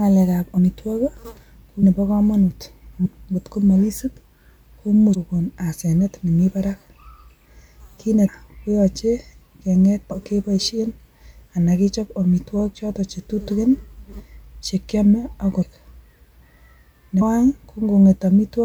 ngalekab amitwogiik ko kit neboo komonut, kot ko mokisiib koimuch kenyoor asenet nemii barak. Kit Netaji koyoche keboishien anan kechob amitwogikchotok che tutikin chekiome ako beek. Ko ingonget amitwogikchu